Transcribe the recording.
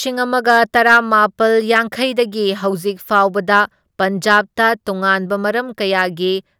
ꯂꯤꯁꯤꯡ ꯑꯃꯒ ꯇꯔꯥꯃꯥꯄꯜ ꯌꯥꯡꯈꯩꯗꯒꯤ ꯍꯧꯖꯤꯛꯐꯥꯎꯕꯗ ꯄꯟꯖꯥꯕꯇ ꯇꯣꯉꯥꯟꯕ ꯃꯔꯝ ꯀꯌꯥꯒꯤ